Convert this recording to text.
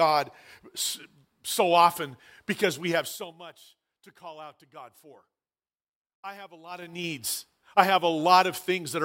God so often because we have so much to call out to God for. I have a lot of needs. I have a lot of things that